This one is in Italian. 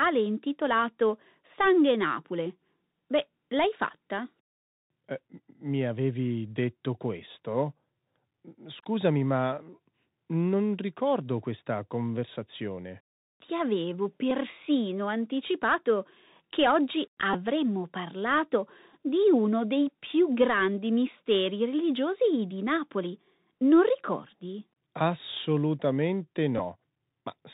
intitolato Sangue Napole. Beh, l'hai fatta? Eh, mi avevi detto questo? Scusami, ma non ricordo questa conversazione. Ti avevo persino anticipato che oggi avremmo parlato di uno dei più grandi misteri religiosi di Napoli. Non ricordi? Assolutamente no. Ma